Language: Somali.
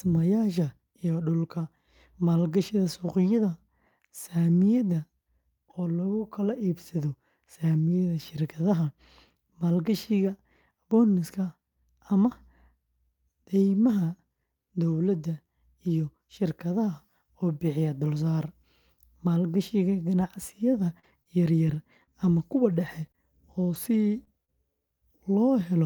dhismayaasha iyo dhulka, maalgashiga suuqyada saamiyada oo lagu kala iibsado saamiyada shirkadaha, maalgashiga bonds-ka ama daymaha dowladda iyo shirkadaha oo bixiya dulsaar, maalgashiga ganacsiyada yaryar ama kuwa dhexe si loo helo